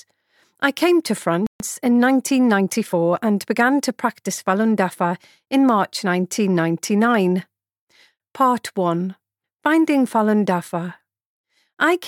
I came to France in 1994 and began to practice Falun Dafa in March 1999. Part 1 Finding Falun Dafa. I